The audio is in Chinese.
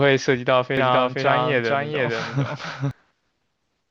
会涉及到非常专业的那种